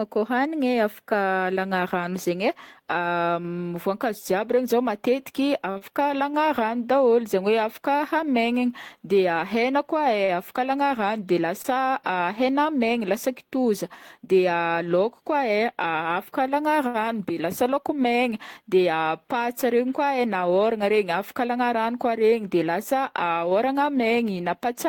koa hagniny afaka alagna ranony zegny e, voankazo jiaby regny zao matetiky afaka alagna rano daholo zegny hoe afaka hamegniny, de a hegna koa afaka halagna rano, de lasa hegna megny lasa kitoza de laoko koa e afaka alagna rano de lasa laoko megny, de patsa regny koa e na hôragna regny afaka alagna rano koa regny de lasa hôragna megny na patsa